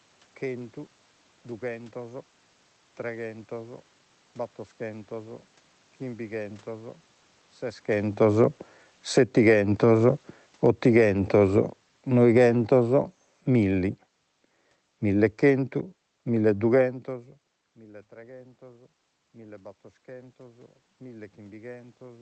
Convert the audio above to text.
chentu dughentos treghentos battoschentos chimbichentos seschentos settighentos ottighentos noighentos milli milli e chentu milli e dughentos milli e treghentos milli e battoschentos milli e chimbighentos